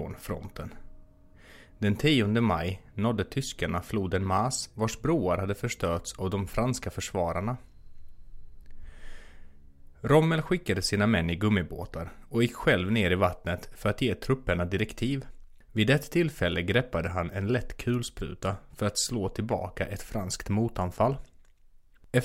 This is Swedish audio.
fronten. Den 10 maj nådde tyskarna floden Maas vars broar hade förstörts av de franska försvararna. Rommel skickade sina män i gummibåtar och gick själv ner i vattnet för att ge trupperna direktiv. Vid ett tillfälle greppade han en lätt kulspruta för att slå tillbaka ett franskt motanfall.